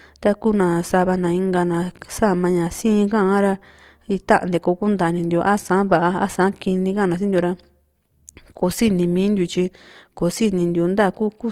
taku na sava na inka na sama ña sii´n ka´an ra itante kò´o kuntani ntiu a Sa'an va´a a Sa'an kini ka´an na sintiu ra kosinimintiu tyi kosini ntiu ntaku ku